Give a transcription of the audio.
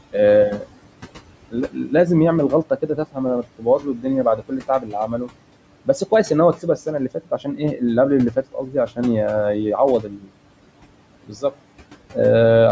آه، ل- لازم يعمل غلطه كده تفهم لما تبوظ له الدنيا بعد كل التعب اللي عمله بس كويس ان هو كسبها السنه اللي فاتت عشان ايه اللي قبل اللي فاتت قصدي عشان ي- يعوض ال... بالظبط آه،